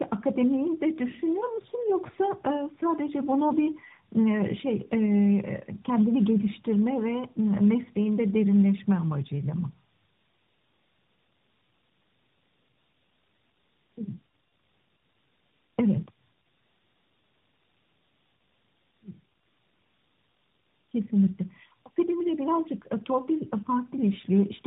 akademiyi de düşünüyor musun yoksa e, sadece bunu bir m, şey e, kendini geliştirme ve m, mesleğinde derinleşme amacıyla mı? Evet. Kesinlikle. Akademide birazcık e, torpil e, farklı işliyor. İşte